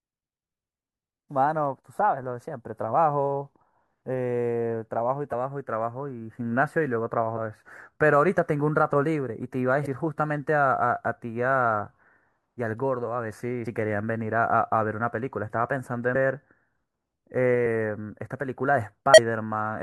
Mano, tú sabes lo de siempre, trabajo, eh, trabajo y trabajo y trabajo y gimnasio y luego trabajo vez. Pero ahorita tengo un rato libre y te iba a decir justamente a, a- a ti y a- y al gordo a ver si, si querían venir a, a- a ver una película. Estaba pensando en ver eh, esta película de Spider-Man,